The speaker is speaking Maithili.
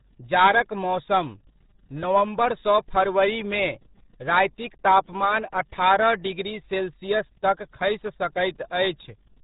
जाड़क मौसम, नवम्बर सँ फरवरीमे, रातिक तापमान अठारह डिग्री सेल्सियस तक खसि सकैत अछि।